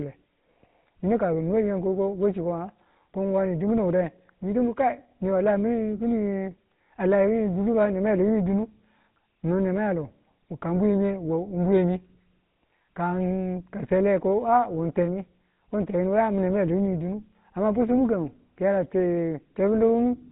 yinu ka niba yan ko wachi ko nga dinkinu wure muyi mwi kai niwu alai kini duru nema yalu dunu ki̱ni dinu kang bwiyemiye bwiyemi kan ka sele ko a nga wu temi. Ko temi nema yalu ki̱ni di̱nu amma bwesimu gi̱gang ki̱yala tebu nubunu